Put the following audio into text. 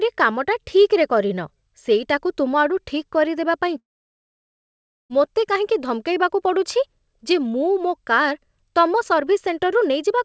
କାମଟା ଠିକ୍‌‌ରେ କରିନ, ସେଇଟାକୁ ତୁମଆଡ଼ୁ ଠିକ୍ କରିଦେବା ପାଇଁ ମୋତେ କାହିଁକି ଧମକେଇବାକୁ ପଡ଼ୁଛି ଯେ ମୁଁ ମୋ' କାର୍ ତମ ସର୍ଭିସ୍ ସେଣ୍ଟରରୁ ନେଇଯିବାକୁ